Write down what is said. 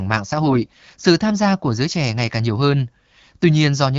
mạng xã hội, sự tham gia của giới trẻ ngày càng nhiều hơn. Tuy nhiên do những